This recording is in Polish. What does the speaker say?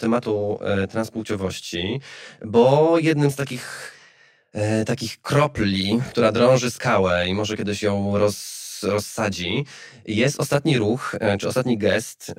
tematu e, transpłciowości, bo jednym z takich, e, takich kropli, która drąży skałę i może kiedyś ją roz, rozsadzi, jest ostatni ruch, czy ostatni gest,